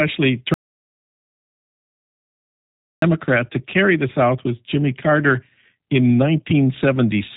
especially turning Democrat to carry the South was Jimmy Carter in 1976.